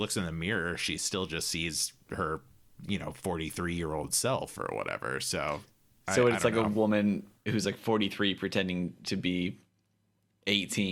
looks in the mirror, she still just sees her you know 43 year old self or whatever so so I, it's I like know. a woman who's like 43 pretending to be 18